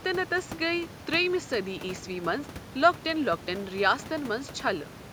سلطنتس گٔیۍ تریِمہِ صدی عیسوی منز لوكٹین لو٘كٹین رِیاستن منز چھلہٕ ۔